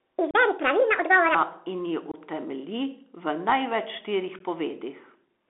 Izberi pravilna odgovora in ju utemelji v največ štirih povedih.